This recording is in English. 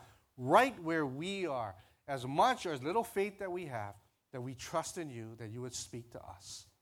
right where we are, as much or as little faith that we have, that we trust in you, that you would speak to us.